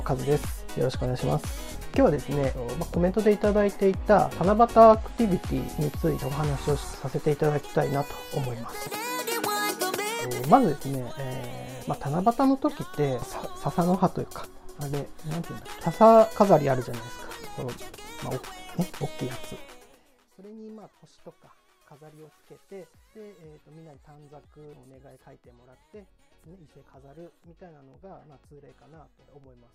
カズですよろしくお願いします今日はですねコメントでいただいていた七夕アクティビティについてお話をさせていただきたいなと思いますまずですね、えー、まあ、七夕の時って笹の葉というかあれ何て言うんだ笹飾りあるじゃないですかこの、まあ、ね、大きいやつそれにまあ星とか飾りをつけてで、えーと、みんなに短冊のお願い書いてもらって、ね、伊勢飾るみたいなのが、まあ、通例かなと思いま